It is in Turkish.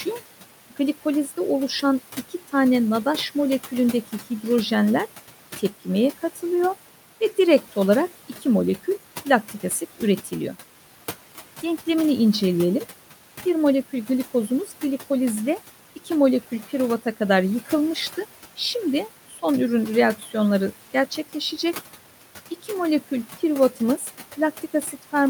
glikolizde oluşan iki tane nadaş molekülündeki hidrojenler tepkimeye katılıyor ve direkt olarak iki molekül laktik asit üretiliyor. Denklemini inceleyelim. Bir molekül glikozumuz glikolizle iki molekül piruvata kadar yıkılmıştı. Şimdi son ürün reaksiyonları gerçekleşecek. İki molekül piruvatımız laktik asit